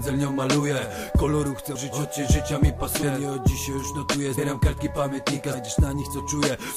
pędzel nią maluję Koloru chcę użyć, choć życia mi pasuje Nie od dziś się już notuję, zbieram kartki pamiętnika Znajdziesz na nich co czuję,